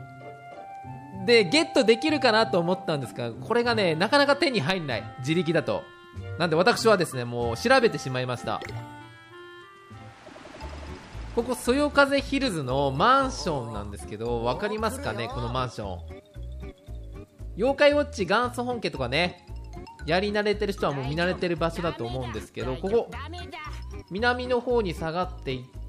でゲットできるかなと思ったんですがこれがねなかなか手に入んない自力だとなんで私はですねもう調べてしまいましたここそよ風ヒルズのマンションなんですけど分かりますかねこのマンション妖怪ウォッチ元祖本家とかねやり慣れてる人はもう見慣れてる場所だと思うんですけどここ南の方に下がっていっ